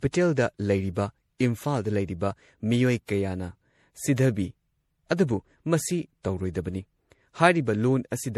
ꯀꯦꯄꯤꯇꯦꯜꯗ ꯂꯩꯔꯤꯕ ꯏꯝꯐꯥꯜꯗ ꯂꯩꯔꯤꯕ ꯃꯤꯑꯣꯏ ꯀꯌꯥꯅ ꯁꯤꯙꯕꯤ ꯑꯗꯨꯕꯨ ꯃꯁꯤ ꯇꯧꯔꯣꯏꯗꯕꯅꯤ ꯍꯥꯏꯔꯤꯕ ꯂꯣꯟ ꯑꯁꯤꯗ